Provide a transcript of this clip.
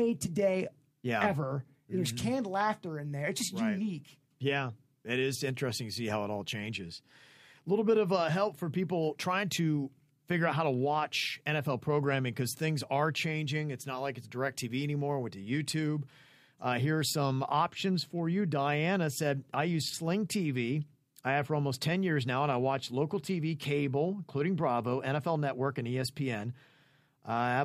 made today yeah. ever. There's mm-hmm. canned laughter in there. It's just right. unique. Yeah, it is interesting to see how it all changes. A little bit of uh, help for people trying to figure out how to watch NFL programming because things are changing. It's not like it's DirecTV anymore. Went to YouTube. Uh, here are some options for you. Diana said, I use Sling TV. I have for almost 10 years now, and I watch local TV, cable, including Bravo, NFL Network, and ESPN. I have